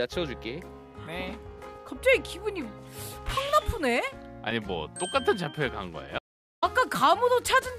내가 채워줄게. 네. 갑자기 기분이 확 나쁘네. 아니 뭐 똑같은 좌표에 간 거예요? 아까 가무도 찾은